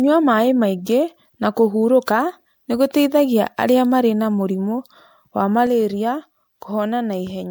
Kũnyua maĩ maingĩ na kũhurũka nĩ gũteithagia arĩa marĩ na mũrimũ wa malaria kũhona na ihenya.